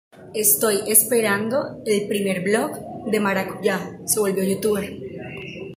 Estoy esperando el primer blog de Maracuyá. Se volvió youtuber.